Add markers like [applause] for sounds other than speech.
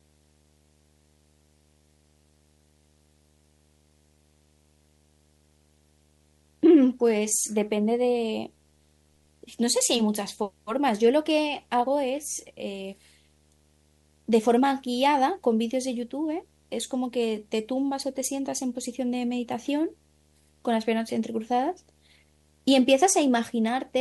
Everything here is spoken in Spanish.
[clears throat] Pues depende de... No sé si hay muchas fo- formas. Yo lo que hago es eh, de forma guiada con vídeos de YouTube. Es como que te tumbas o te sientas en posición de meditación con las piernas entrecruzadas y empiezas a imaginarte